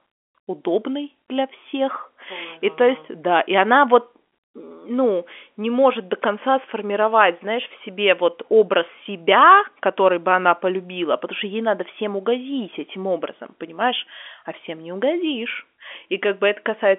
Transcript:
удобной для всех. Ой, и то есть, да, и она вот ну, не может до конца сформировать, знаешь, в себе вот образ себя, который бы она полюбила, потому что ей надо всем угодить этим образом, понимаешь? А всем не угодишь. И как бы это касается